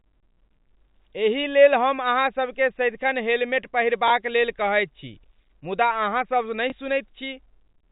एही लेल हम अहाँसभकेँ सदिखन हेलमेट पहिरबाक लेल कहैत छी, मुदा अहाँसभ नहि सुनैत छी।